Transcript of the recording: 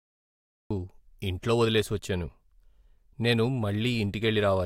ఇంట్లో వదిలేసి వచ్చాను. నేను మళ్ళీ ఇంటికెళ్ళి రావాలి.